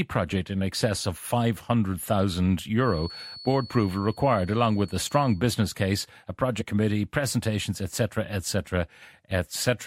project in excess of 500,000 euro, board approval required, along with a strong business case, a project committee, presentations, etc., etc., etc.